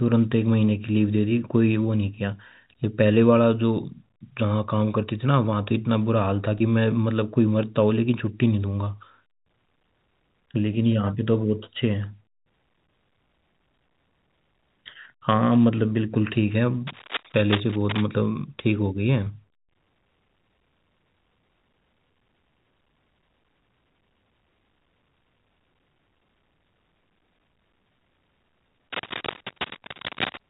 तुरंत एक महीने की लीव दे दी कोई वो नहीं किया ये पहले वाला जो जहाँ काम करती थी ना वहाँ तो इतना बुरा हाल था कि मैं मतलब कोई मरता हो लेकिन छुट्टी नहीं दूंगा लेकिन यहाँ पे तो बहुत अच्छे हैं हाँ मतलब बिल्कुल ठीक है अब पहले से बहुत मतलब ठीक हो गई है